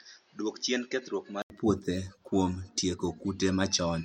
Dwok chien kethruok mar puothe kuom tieko kute chon